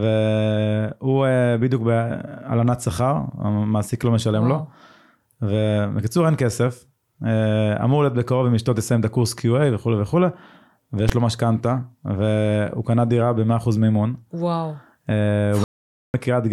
והוא אה, בדיוק בהלנת שכר, המעסיק לא משלם לו. ובקיצור אין כסף, אה, אמור להיות בקרוב אם אשתו תסיים את הקורס QA וכולי וכולי, ויש לו משכנתה, והוא קנה דירה ב-100% מימון. וואו. אה, מקריית